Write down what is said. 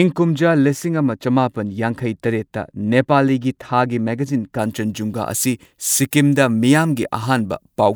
ꯏꯪ ꯀꯨꯝꯖꯥ ꯂꯤꯁꯤꯡ ꯑꯃ ꯆꯃꯥꯄꯟ ꯌꯥꯡꯈꯩ ꯇꯔꯦꯠꯇ ꯅꯦꯄꯥꯂꯤꯒꯤ ꯊꯥꯒꯤ ꯃꯦꯒꯥꯖꯤꯟ ꯀꯥꯟꯆꯦꯟꯖꯨꯡꯒ ꯑꯁꯤ ꯁꯤꯛꯀꯤꯝꯗ ꯃꯤꯌꯥꯝꯒꯤ ꯑꯍꯥꯟꯕ ꯄꯥꯎ